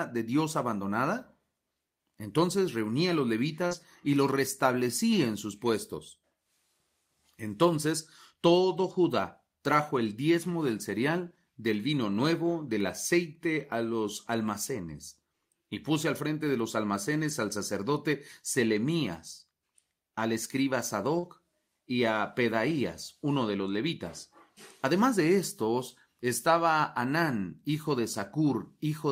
de Dios abandonada? Entonces reuní a los levitas y los restablecí en sus puestos. Entonces todo Judá trajo el diezmo del cereal, del vino nuevo, del aceite a los almacenes. Y puse al frente de los almacenes al sacerdote Selemías, al escriba Sadoc y a Pedaías, uno de los levitas. Además de estos, estaba Anán, hijo de Sacur, hijo